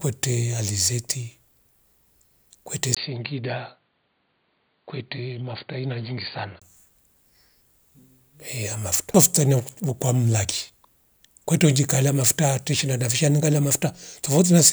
kwete yalizeti, kwete singida, kwete mafuta ya aina nyingi mmh he hamafuta kwafuta nwea kwa mlaki kwete unji kala mafuta atoshi nadavisha nengala mafuta atafouti na